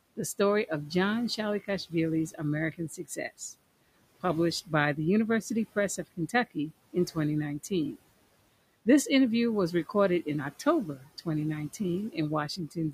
The Story of John Shalikashvili's American Success, published by the University Press of Kentucky in 2019. This interview was recorded in October 2019 in Washington,